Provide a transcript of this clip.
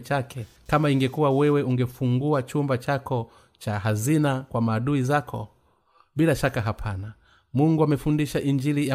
chake kama ingekuwa wewe ungefungua chumba chako cha hazina kwa maadui zako bila shaka hapana mungu amefundisha injili ya